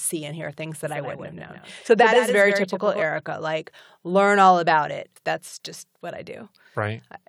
see and hear things that I wouldn't have known. So that is very typical Erica. Like learn all about it. That's just what I do. Right. I